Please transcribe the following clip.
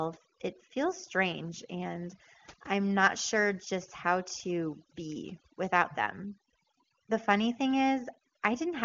it feels strange and I'm not sure just how to be without them. The funny thing is, I didn't